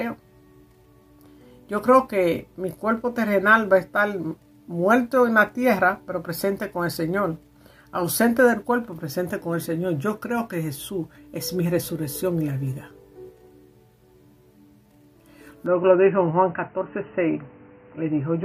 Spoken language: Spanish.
creo. Yo creo que mi cuerpo terrenal va a estar muerto en la tierra, pero presente con el Señor. Ausente del cuerpo, presente con el Señor. Yo creo que Jesús es mi resurrección y la vida. Luego lo dijo en Juan 14, 6. Le dijo, yo